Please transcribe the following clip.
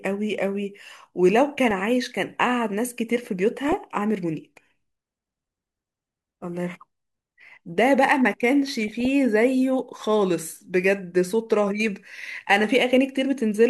قوي قوي ولو كان عايش كان قعد ناس كتير في بيوتها عامر منيب الله يرحمه ده بقى ما كانش فيه زيه خالص بجد صوت رهيب انا في اغاني كتير بتنزل